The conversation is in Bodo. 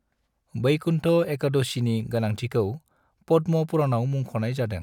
वैकुंठ एकादशीनि गोनांथिखौ पद्म पुराणाव मुंख'नाय जादों।